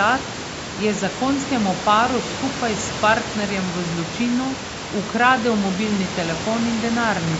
tat je zakonskemu paru skupaj s partnerjem v zločinu ukradel mobilni telefon in denarnico.